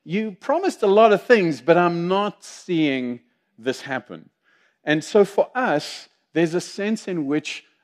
You promised a lot of things, but I'm not seeing this happen. And so for us, there's a sense in which